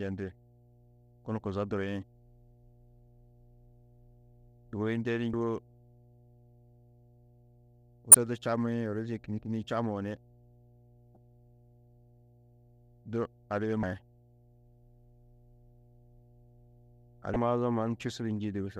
njendi, kunu kuzo duriĩ. Sûgoi ndedî njûwo to du čammiĩ, ôrozi-ĩ kînni, kînniĩ čammuũ ni du adibi maĩ, adibi mawo mannu čûsu du njî dugusa,